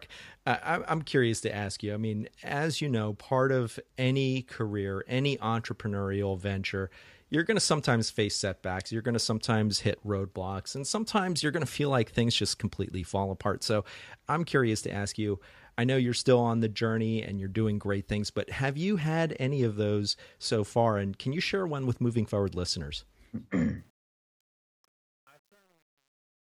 I, I'm curious to ask you. I mean, as you know, part of any career, any entrepreneurial venture, you're going to sometimes face setbacks. You're going to sometimes hit roadblocks, and sometimes you're going to feel like things just completely fall apart. So I'm curious to ask you. I know you're still on the journey and you're doing great things, but have you had any of those so far? And can you share one with moving forward listeners? I've certainly had a moment